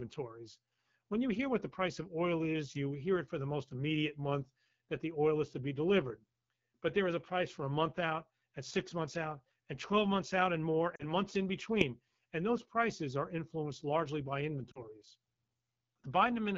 inventories. When you hear what the price of oil is, you hear it for the most immediate month that the oil is to be delivered. But there is a price for a month out and six months out and 12 months out and more and months in between and those prices are influenced largely by inventories. The Biden